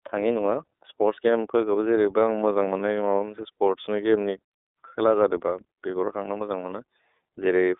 थन्गि नुअ। Sports game कबु जेरे बन्ग् म जन्ग् मन् न इम अवम् त्से स्पोर्त्स् ने गमे ने खिल जादे ब। भिपर् औ थन्ग् न म जन्ग् मन् न जेरे